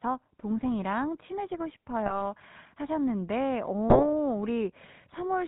동생이랑 친해지고 싶어요 하셨는데 오 어, 우리